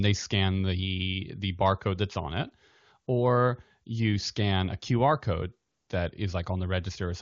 they scan the, the barcode that's on it, or you scan a QR code that is like on the register or